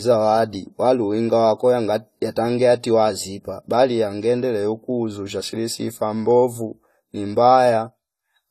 izwadi valu winga wako yangat yatanga yati wazipa bali yangendele ukuzo shasilisifaa mbovu ni mbaya